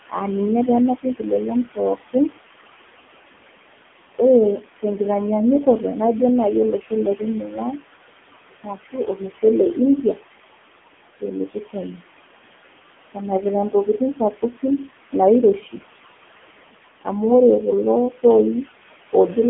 aa ninye taa enapieki lolan pookin ,ore naaji tenkaitanyaanyukoto najo naaji olosho lekenya aingua orashu olosho le India elotu kenya ,enapita ntokiting sapukin nairoshi amu ore kulo tooi oojo